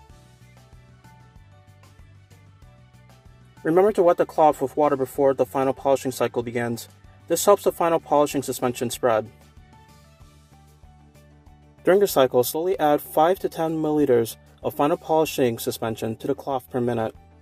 Remember to wet the cloth with water before the final polishing cycle begins. This helps the final polishing suspension spread. During the cycle, slowly add 5 to 10 milliliters of final polishing suspension to the cloth per minute.